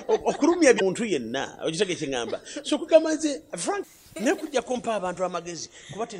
okulumya buli muntu yenna okitege kyeŋamba so kwegamba nze frank naye kujja kumpa abantu amagezi kubateeka